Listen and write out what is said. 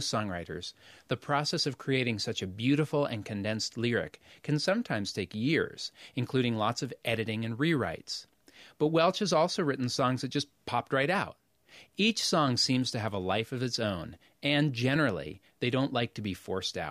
songwriters, the process of creating such a beautiful and condensed lyric can sometimes take years, including lots of editing and rewrites. But Welch has also written songs that just popped right out. Each song seems to have a life of its own, and generally, they don't like to be forced out.